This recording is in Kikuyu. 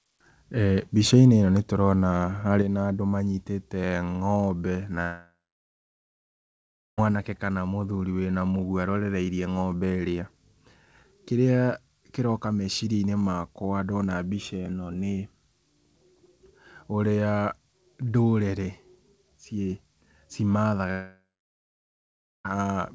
Mbica-inĩ ĩno nĩ tũrona, harĩ na andũ manyitĩte ng'ombe na mwanake kana muthuri wena mũgwa arorereirie ng'ombe ĩrĩa, kĩrĩa kĩroka meciria-inĩ makwa ndona mbica ĩno nĩ, ũrĩa ndũrĩrĩ, ciĩ, cimathaga na